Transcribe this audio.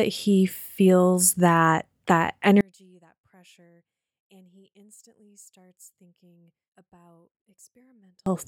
he feels that that energy, that pressure, and he instantly starts thinking about experimental